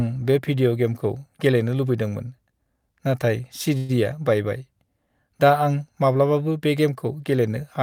बे भिदिय' गेमखौ गेलेनो लुबैदोंमोन, नाथाय चि. डि. आ बायबाय। दा आं माब्लाबाबो बे गेमखौ गेलेनो